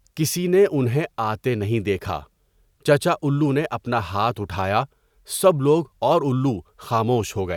کسی نے انہیں آتے نہیں دیکھا۔ چچا اُلّو نے اپنا ہاتھ اُٹھایا، سب لوگ اور اُلّو خاموش ہو گئے۔